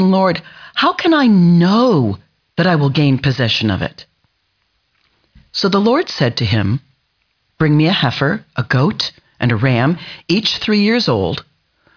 Lord, how can I know that I will gain possession of it? So the Lord said to him, Bring me a heifer, a goat, and a ram, each three years old,